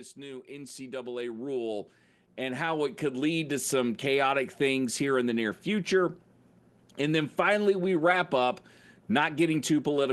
this new NCAA rule and how it could lead to some chaotic things here in the near future. And then finally, we wrap up, not getting too political